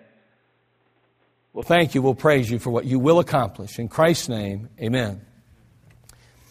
We'll thank you. We'll praise you for what you will accomplish. In Christ's name, amen.